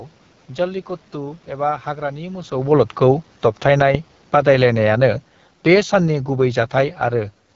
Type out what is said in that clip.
जल्लीकट्टू, एबा हाग्रानि मोसौ बलदखौ दबथाइनाय बादायलायनायानो बे साननि गुबै जाथाइ आरो